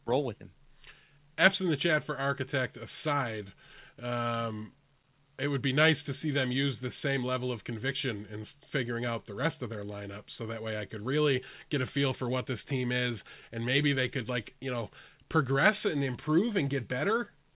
roll with him. F's in the chat for Architect aside. Um, it would be nice to see them use the same level of conviction in figuring out the rest of their lineup so that way I could really get a feel for what this team is and maybe they could like, you know, progress and improve and get better